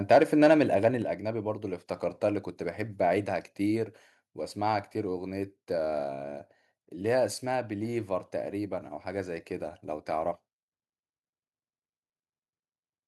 انت عارف ان انا من الاغاني الاجنبي برضو اللي افتكرتها اللي كنت بحب اعيدها كتير واسمعها كتير اغنية آه اللي هي اسمها بليفر تقريبا او حاجة زي كده لو تعرف